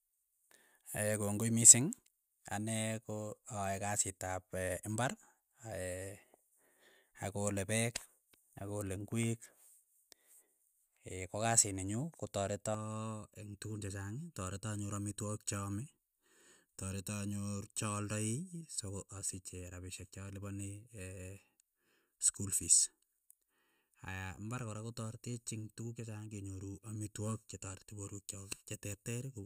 kongoi mising, ane ko aae kasit ap imbar, akole pek, akole ingwek ko kasi ni nyu kotareto eng' tukun chechang, tareto anyor amitwogik cha ame, tareto anyor cha aaldai soko asich rapishek cha alipane skul fiis. aya imbar kora kotaretech ing' tukuk che chang kenyoru amitwogik che tareti porwek chok, che terter kouu